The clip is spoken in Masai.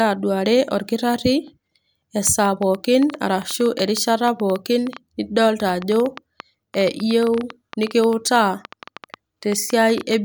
aduare orkitarri, esaa pookin, arashu erishata pookin, nidolta ajo iyieu nikiutaa tesiai